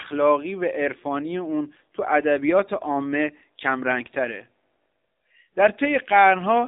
اخلاقی و عرفانی اون تو ادبیات عامه کمرنگتره در طی قرنها